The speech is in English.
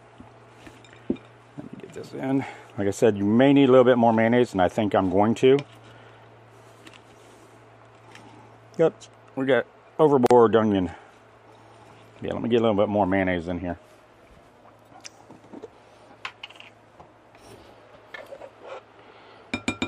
Let me get this in. Like I said, you may need a little bit more mayonnaise, and I think I'm going to. Yep, we got overboard onion. Yeah, let me get a little bit more mayonnaise in here.